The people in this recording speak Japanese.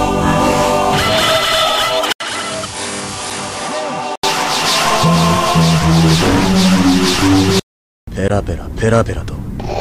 ペラペラペラペラともう